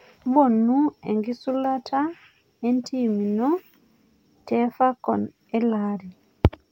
mbonu enkisulata entim ino teafcon ele ari